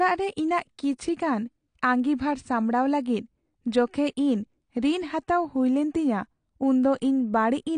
ᱚᱲᱟᱜ ᱨᱮ ᱤᱧᱟᱹᱜ ᱠᱤᱪᱷᱤᱜᱟᱱ ᱟᱸᱜᱤᱵᱷᱟᱨ ᱥᱟᱢᱲᱟᱣ ᱞᱟᱹᱜᱤᱫ ᱡᱚᱠᱷᱮᱡ ᱤᱧ ᱨᱤᱱ ᱦᱟᱛᱟᱣ ᱦᱩᱭᱞᱮᱱ ᱛᱤᱧᱟᱹ ᱩᱱ ᱫᱚ ᱤᱧ ᱵᱟᱹᱲᱤᱡ